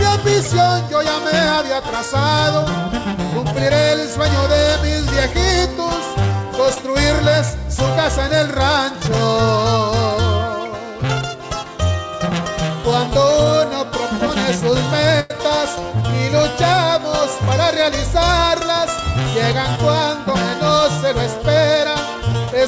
Mi ambición yo ya me había trazado. Cumpliré el sueño de mis viejitos, construirles su casa en el rancho. Cuando uno propone sus metas y luchamos para realizarlas, llegan cuando menos se lo esperan